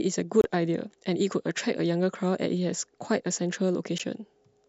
is a good idea and it could attract a younger crowd as it has quite a central location